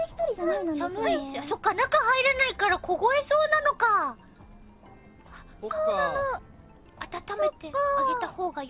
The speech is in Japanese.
一人じゃないの寒いしそっか中入れないから凍えそうなのかそっか温めてあげた方がよ